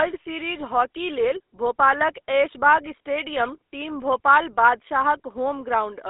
world series hockey लेल, भोपालक Aishbagh stadium, team Bhopal बादशाहक होम ग्राउण्ड